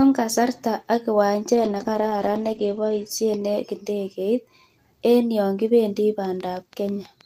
kasarrta ak kiwanchet ne kararan negeboisien ak ndegeiit eng' yonkibendi pandaap Kenya